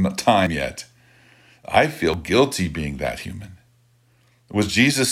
time yet. I feel guilty being that human. Was Jesus